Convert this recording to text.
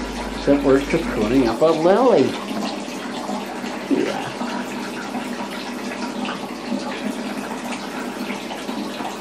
Except we're cocooning up a lily. Yeah.